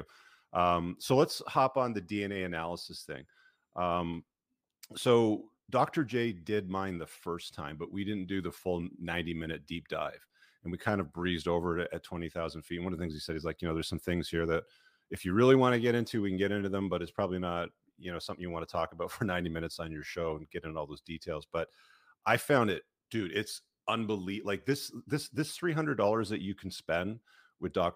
Um, so let's hop on the DNA analysis thing. Um, so Dr. J did mine the first time, but we didn't do the full 90 minute deep dive. And we kind of breezed over it at 20,000 feet. And one of the things he said is like, you know, there's some things here that if you really want to get into, we can get into them, but it's probably not, you know, something you want to talk about for 90 minutes on your show and get into all those details. But I found it, dude, it's unbelievable. Like this, this, this $300 that you can spend with Dr.